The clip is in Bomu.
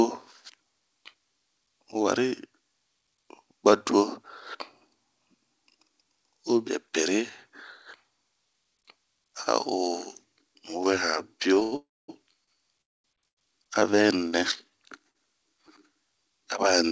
warii baduo, ubɛn pereh, ao wɛ'ah han bio a vɛ nɛɛ aba